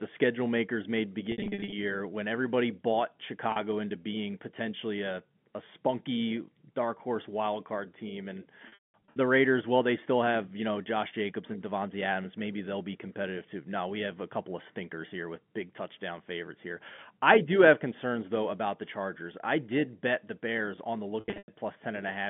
the schedule makers made beginning of the year when everybody bought Chicago into being potentially a, a spunky dark horse wild card team. And the Raiders, well, they still have, you know, Josh Jacobs and Davante Adams. Maybe they'll be competitive too. No, we have a couple of stinkers here with big touchdown favorites here. I do have concerns, though, about the Chargers. I did bet the Bears on the look ahead plus 10.5